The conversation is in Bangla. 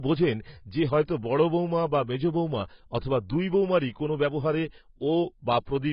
বোঝেন যে, হয়তো বড় বৌমা বা মেজ বৌমা, অথবা দুই বৌমারই কোনো ব্যবহারে, ও, বা প্রদীপ